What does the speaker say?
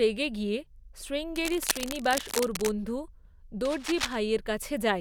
রেগে গিয়ে শ্রীঙ্গেরি শ্রীনিবাস ওর বন্ধু দর্জিভাইয়ের কাছে যায়।